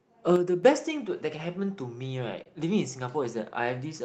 uh the best thing to that can happen to me right living in Singapore is that I have this